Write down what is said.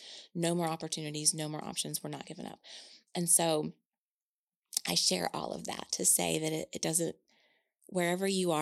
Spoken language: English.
no more opportunities, no more options. We're not giving up. And so I share all of that to say that it, it doesn't, wherever you are,